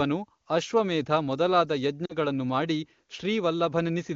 ಇವನು ಅಶ್ವಮೇಧ ಮೊದಲಾದ ಯಜ್ಞಗಳನ್ನು ಮಾಡಿ ಶ್ರೀವಲ್ಲಭನೆನಿಸಿದನು.